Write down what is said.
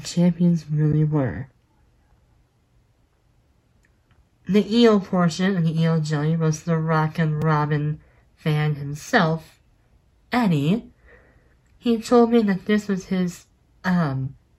champions really were. The eel portion of the eel jelly was the Rock and Robin fan himself, Eddie. He told me that this was his um